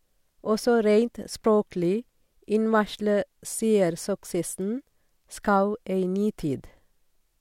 Også reint språklig innvarsler seersuksessen Schau ei ny tid.